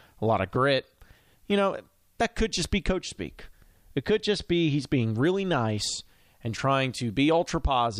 a lot of grit, you know, that could just be coach speak. It could just be he's being really nice and trying to be ultra positive